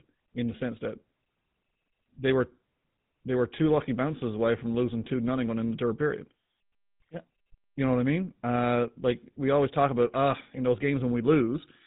in the sense that they were they were two lucky bounces away from losing two nothing going into the third period. Yeah, you know what I mean. Uh, like we always talk about, ah, uh, in those games when we lose,